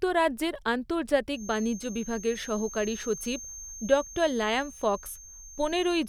যুক্তরাজ্যের আন্তর্জাতিক বাণিজ্য বিভাগের সহকারী সচিব ডক্টর লায়াম ফক্স, পনেরোই